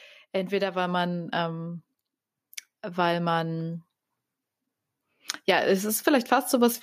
entweder weil man, ähm, weil man, ja, es ist vielleicht fast sowas